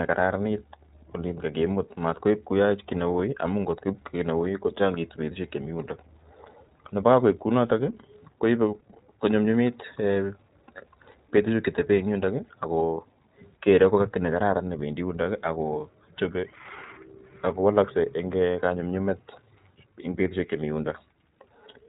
nekararan en ole kakimut ama maui amun kot koib kou kiit neui kochongitu betusiek chemi yundo konyumnyumitu betusiek chetebe en yundo ako woloksei en kanyumnyumet